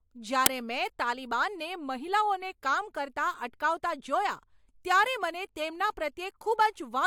જ્યારે મેં તાલિબાનને મહિલાઓને કામ કરતા અટકાવતા જોયા, ત્યારે મને તેમના પ્રત્યે ખૂબ જ